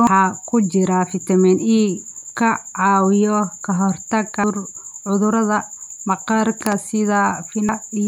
Kalluunka waxaa ku jira fiitamiin e ka caawiya ka hortagga cudurrada maqaarka sida finanka